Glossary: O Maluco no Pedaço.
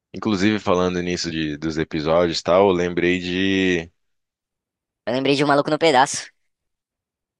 inclusive falando nisso de, dos episódios e tal, eu lembrei de, eu lembrei de O Maluco no Pedaço.